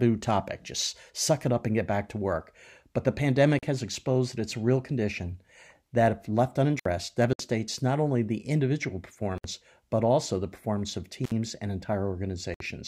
topic, just suck it up and get back to work. But the pandemic has exposed that it's a real condition that, if left unaddressed, devastates not only the individual performance, but also the performance of teams and entire organizations.